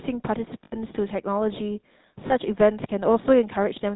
participants to technology such events can also encourage them